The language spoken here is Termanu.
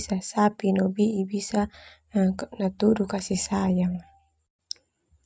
Sapi no bii bisa natudu kasih sayang.